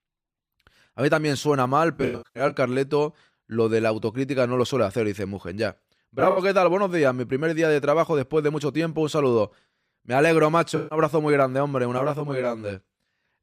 A mí también suena mal, pero en general Carleto lo de la autocrítica no lo suele hacer, dice Mugen, ya. Bravo, ¿qué tal? Buenos días. Mi primer día de trabajo después de mucho tiempo. Un saludo. Me alegro, macho. abrazo muy grande, hombre. Un abrazo muy grande.